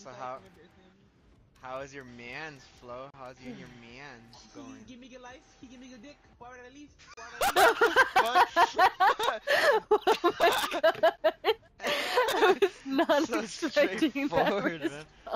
so how, how is your man's Flo? How's you and your man going? He give me your life. He give me your dick. Why would I leave? Why would I leave? I oh was not so expecting that response,